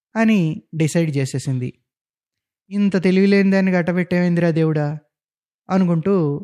అని డిసైడ్ చేసేసింది ఇంత తెలివిలేని దాన్ని గట్టబెట్టేమైందిరా దేవుడా అనుకుంటూ